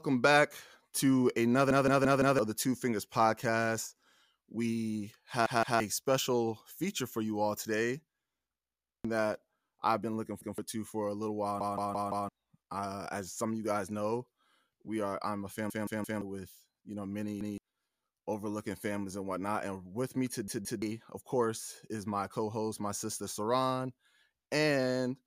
back to another episode of the Two Fingers Podcast. We have a special feature for you all today, something that I've been looking forward to for a little while now. Uh, as some of you guys know, we are I'm a family guy with you know many overlooking families and whatnot. And with me today, of course, is my co-host, my sister Saran, and